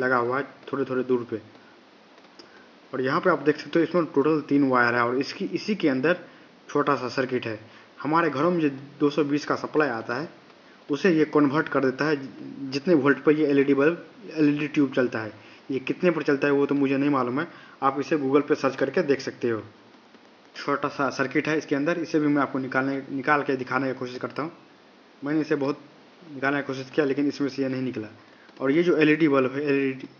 लगा हुआ है थोड़े थोड़े दूर पे और यहाँ पे आप देख सकते हो इसमें टोटल तीन वायर है और इसकी इसी के अंदर छोटा सा सर्किट है हमारे घरों में जो 220 का सप्लाई आता है उसे ये कन्वर्ट कर देता है जितने वोल्ट पर ये एलईडी बल्ब एलईडी ट्यूब चलता है ये कितने पर चलता है वो तो मुझे नहीं मालूम है आप इसे गूगल पर सर्च करके देख सकते हो छोटा सा सर्किट है इसके अंदर इसे भी मैं आपको निकालने निकाल के दिखाने की कोशिश करता हूँ मैंने इसे बहुत निकालने की कोशिश किया लेकिन इसमें से यह नहीं निकला और ये जो एलईडी बल्ब है एलईडी